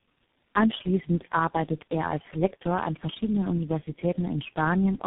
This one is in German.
Anschließend arbeitet er als Lektor an verschiedenen Universitäten in Spanien und